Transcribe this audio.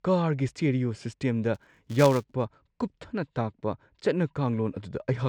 ꯀꯥꯔꯒꯤ ꯁ꯭ꯇꯦꯔꯤꯌꯣ ꯁꯤꯁꯇꯦꯝꯗ ꯌꯥꯎꯔꯛꯄ ꯀꯨꯞꯊꯅ ꯇꯥꯛꯄ ꯆꯠꯅ-ꯀꯥꯡꯂꯣꯟ ꯑꯗꯨꯗ